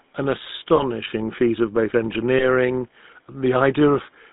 an astonishing feat of both engineering, the idea of